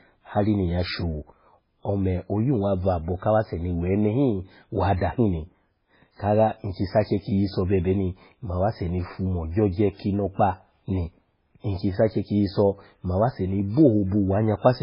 hari ni nyya showu ome oyun wa bwa abo ka awase ni we ene hin, wa ada hin ni kaga nki sake ki iso bwe ebeni gba awase ni ki fumo ogyoge ki inokpa ni, nki sake ma awase ni bo ohobu anya kwase